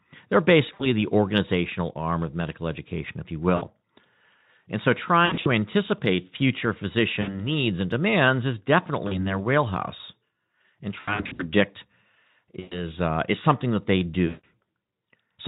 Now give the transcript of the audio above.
They're basically the organizational arm of medical education, if you will. And so, trying to anticipate future physician needs and demands is definitely wheelhouse. And trying to predict is, uh, is something that they do.